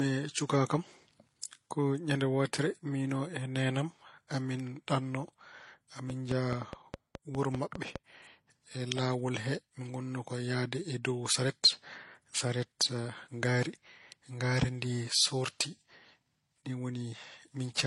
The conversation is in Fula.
e cukaagu am ko ñande wootere miino e nene am amin ɗannoo, amin njaha wuro maɓɓe. E laawol he, min ngonnoo ko yahde e dow saret, saret ngaari. Ngaari ndi soorti, ni woni min